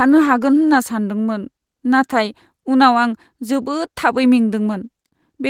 हागोन होन्ना सानदोंमोन, नाथाय उनाव आं जोबोद थाबै मेंदोंमोन। बे